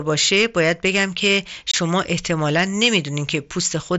باشه باید بگم که شما احتمالا نمیدونین که پوست